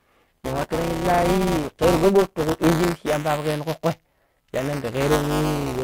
nin nwattu tang ilayi ƙoɓo tuku injin shi yamba akkec no kdkkoi shan nan ndan keron we i we